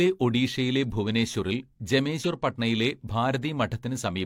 ഒഡീഷയിലെ ഭുവനേശ്വറിൽ ജമേശ്വർ പട്നയിലെ ഭാരതി മഠത്തിന് സമീപം